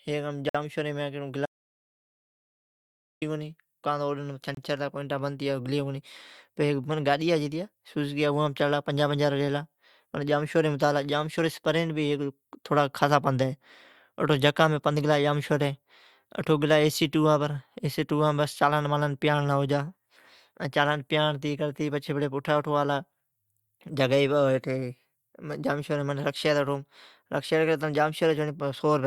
جامشوریم۔ کونی، سوسکیام چڑلا پنجاھ پنجاھ رپیا ڈیلا جامشوریم اترلا۔ یکا پند گلا اٹھو گلا ای سی ٹوا بر چالان پیاڑتی پوٹھا بڑی اٹھو آلا۔ رکشاڑی کیلی تانٹھ سئو رپیا گیئین ائین جامشوری چھوڑین سو رپیہ